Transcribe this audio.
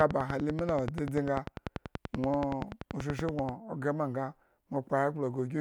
Kaba hali mi lo wo dzadzi nga, nwoo shri eshri gnoogrema nga okpo yaklo gre